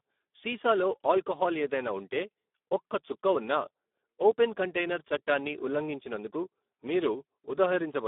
సీసాలో ఆల్కహాల్ ఏదైనా ఉంటే, ఒక్క చుక్క ఉన్నా, ఓపెన్ కంటైనర్ చట్టాన్ని ఉల్లంఘించినందుకు మీరు ఉదహరించబడతారు.